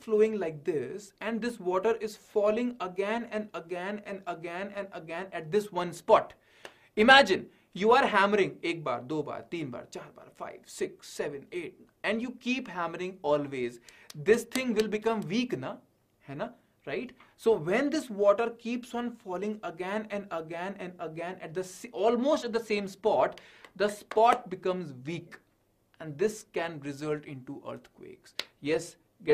flowing like this and this water is falling again and again and again and again at this one spot imagine you are hammering ek bar, two bar, teen bar, char bar, five, six, seven, eight, and you keep hammering always. This thing will become weak, na, hai right? So when this water keeps on falling again and again and again at the almost at the same spot, the spot becomes weak, and this can result into earthquakes. Yes,